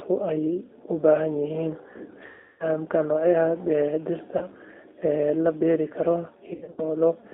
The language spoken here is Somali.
ay u baahan yihiin fahamka noocyada dhirta la beeri karo iyadoo loo